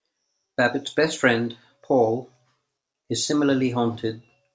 Babbitt's best friend, Paul, is similarly haunted